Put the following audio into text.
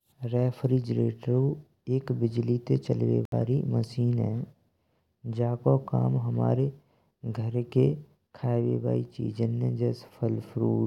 रेफ्रिजेरेटरु एक बिजली ते चालबे बारी मशीन हैं, जाको काम घर के खायबे बई चीजने जइस फल फ्रूट